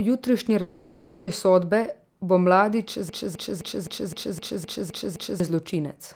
jutrišnji sodbe bo Mladić zločinec.